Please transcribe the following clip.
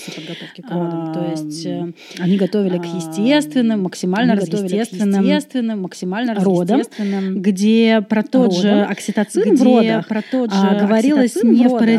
подготовки к родам, то есть э, они готовили к естественным, максимально разъестественным родом, где про тот же окситоцин в родах